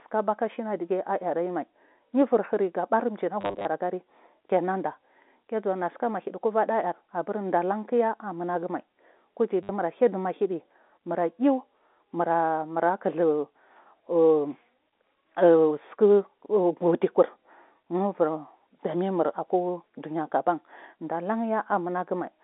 tsikiba shiyatike arayumai yiburhirgabar imagum arayumai yiburhirg bar imgum aragarike nanɗa ke zuwacinu machidi kullada ar abur ɗalan kiya munagumai kugi chumurhaiɗu mahiɗimur a iyumura kizhu uutsiku gudi kur anumur akuɗuniyak bam.